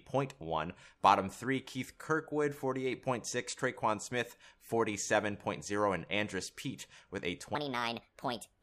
70.1. Bottom three, Keith Kirkwood 48.6, Tre'Quan Smith 47.0, and Andrus Peat with a 29.8.